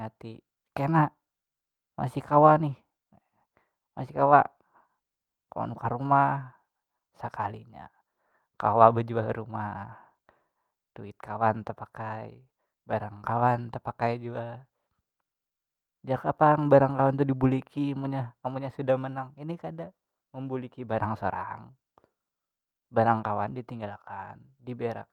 maingati kena masih kawa nih masih kawa kawa nukar rumah sakalinya kawa bajual rumah duit kawan tapakai barang kawan tapakai jua jaka pang barang kawan tu dibuliki amunnya amunnya sudah manang ngini kada membuliki barang sorang barang kawan ditinggal akan dibiar